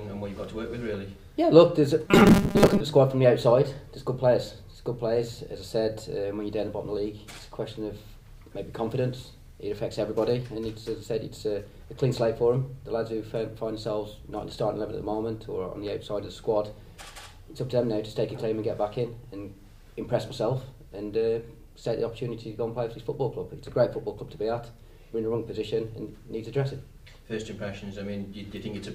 and, and, what you've got to work with really. Yeah, look, there's a you're looking at the squad from the outside. There's good players. There's good players. As I said, um, when you're down the bottom of the league, it's a question of maybe confidence. It affects everybody, and it's, as I said, it's a, a clean slate for them. The lads who find themselves not in the starting level at the moment or on the outside of the squad, it's up to them now to take a claim and get back in and impress myself and uh, take the opportunity to go and play for his football club. It's a great football club to be at. We're in the wrong position and needs addressing. First impressions, I mean, do you, you think it's a